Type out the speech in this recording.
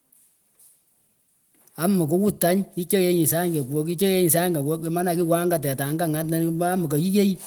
amah kuwut tany, cheenyih sany kekwoh icheenyih any kawah maana kikuwany tetangah ngat anyuh pat man keyiyah